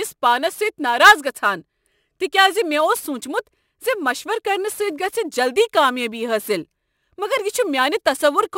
پانس سۭتۍ ناراض گژھان تکیاز مےٚ اوس سوچمت ز مشورٕ کرنہٕ سۭتۍ گژھہِ جلدی کامیٲبی حٲصل، مگر یہ چھ میانہ تصور